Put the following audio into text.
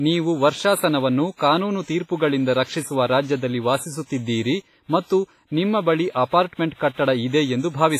ನೀವು ವರ್ಷಾಶನವನ್ನು ಕಾನೂನು ತೀರ್ಪುಗಳಿಂದ ರಕ್ಷಿಸುವ ರಾಜ್ಯದಲ್ಲಿ ವಾಸಿಸುತ್ತಿದ್ದೀರಿ ಮತ್ತು ನಿಮ್ಮ ಬಳಿ ಅಪಾರ್ಟ್ಮೆಂಟ್ ಕಟ್ಟಡ ಇದೆ ಎಂದು